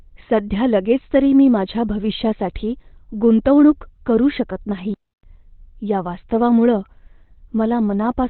सध्या लगेच तरी मी माझ्या भविष्यासाठी गुंतवणूक करू शकत नाहीये या वास्तवामुळं मला मनापासून